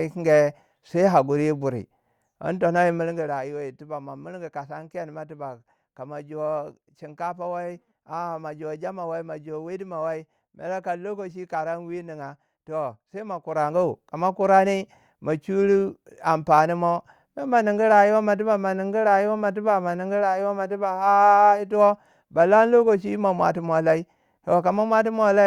kingi sai hakuri buri don tono yi mirgi rayuwa yir tiba. mo mirgi kasan kene mo tiba. Ka ma joi shinkafa woi a- a ma joi jama wai. ma jo wedma wei. mere ka lokachi kalang wi ninga toh sai ma kurangu. ka ma kuranui ma churwie amfani mo sai ma ningu rayuwa mo tiba ma ningu rayuwa mo tiba ha- ha- ha yito ba lan lokachi ma mwatua lai. Toh ka mo mwatuwei lai